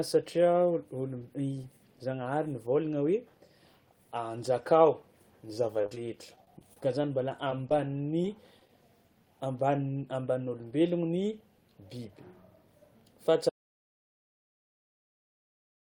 satria ôlogno i zagnahary nivôlagna hoe anjakao ny zava-drehetra, boka zany mbôla ambanin'ny ambanin- ambanin'ny ôlombelogno ny biby, fa tsara